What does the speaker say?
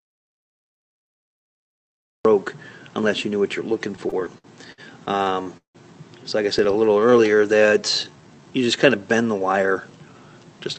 broke unless you knew what you're looking for. Um, so like I said a little earlier, that you just kind of bend the wire, just